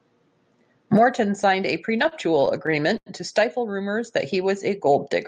Morton signed a prenuptial agreement to stifle rumors that he was a gold